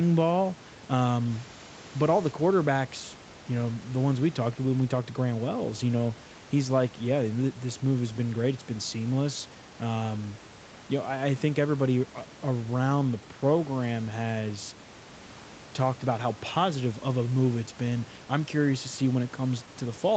ball. Um, but all the quarterbacks, you know, the ones we talked to when we talked to Grant Wells, you know, he's like, yeah, this move has been great. It's been seamless. Um, you know, I, I think everybody around the program has, talked about how positive of a move it's been. I'm curious to see when it comes to the